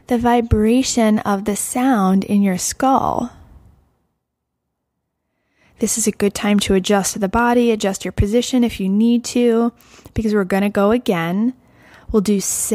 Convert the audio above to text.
the vibration of the sound in your skull. This is a good time to adjust the body, adjust your position if you need to, because we're going to go again. We'll do